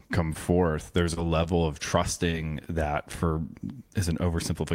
come forth. There's a level of trusting that, for is an oversimplification,